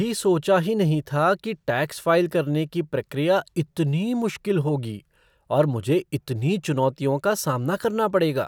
सोचा ही नहीं था कि टैक्स फ़ाइल करने की प्रक्रिया इतनी मुश्किल होगी और मुझे इतनी चुनौतियों का सामना करना पड़ेगा।